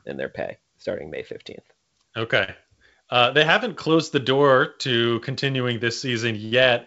in their pay starting May 15th. Okay. Uh, they haven't closed the door to continuing this season yet.